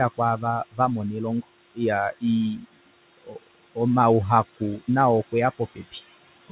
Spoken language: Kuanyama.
kwaava vamona elongo iya ii oo omauhaku nao okweya popepi